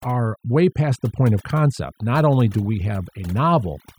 are way past the point of concept. Not only do we have a novel